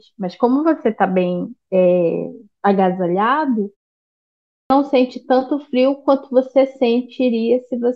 mas como você está bem é, agasalhado, não sente tanto frio quanto você sentiria se você